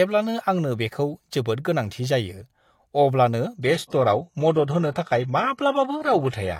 जेब्लानो आंनो बेखौ जोबोद गोनांथि जायो अब्लानो बे स्ट'रआव मदद होनो थाखाय माब्लाबाबो रावबो थाया।